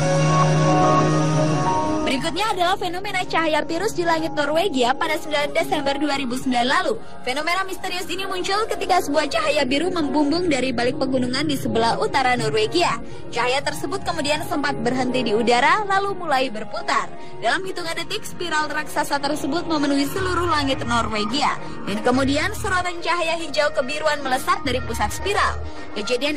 adalah fenomena cahaya virus di langit Norwegia pada 9 Desember 2009 lalu. Fenomena misterius ini muncul ketika sebuah cahaya biru membumbung dari balik pegunungan di sebelah utara Norwegia. Cahaya tersebut kemudian sempat berhenti di udara lalu mulai berputar. Dalam hitungan detik, spiral raksasa tersebut memenuhi seluruh langit Norwegia. Dan kemudian sorotan cahaya hijau kebiruan melesat dari pusat spiral. Kejadian